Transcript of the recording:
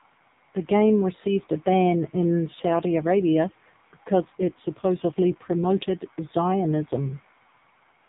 The game received a ban in Saudi Arabia because it supposedly promoted Zionism.